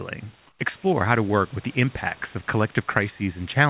Healing. Explore how to work with the impacts of collective crises and